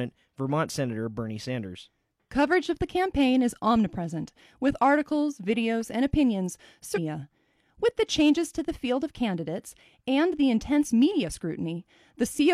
Vermont Senator Bernie Sanders. Coverage of the campaign is omnipresent, with articles, videos, and opinions media. With the changes to the field of candidates and the intense media scrutiny, the